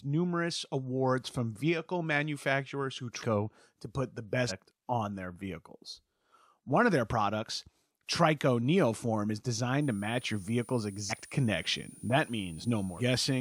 numerous awards from vehicle manufacturers who trust Trico to put the best product on their vehicles. One of their products Trico Neoform is designed to match your vehicle's exact connection. That means no more guessing,